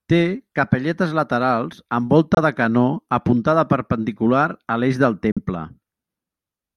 Té capelletes laterals amb volta de canó apuntada perpendicular a l'eix del temple.